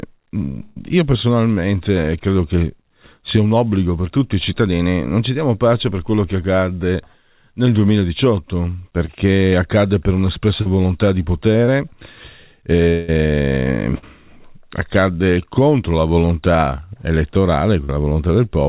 Mm, io personalmente credo che sia un obbligo per tutti i cittadini, non ci diamo pace per quello che accadde nel 2018, perché accadde per un'espressa volontà di potere, accadde contro la volontà elettorale, quella volontà del